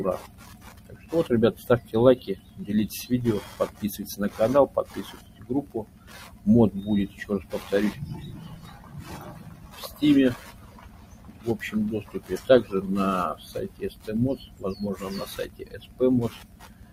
ура. Так что вот, ребят, ставьте лайки, делитесь видео, подписывайтесь на канал, подписывайтесь на группу. Мод будет, еще раз повторюсь, Стиме в общем доступе, также на сайте STMOS, возможно на сайте SPMOS.